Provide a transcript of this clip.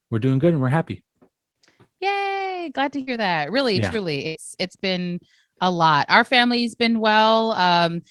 we're doing good and we're happy. Yay! Glad to hear that. Really, yeah. truly, it's it's been a lot. Our family's been well. Um,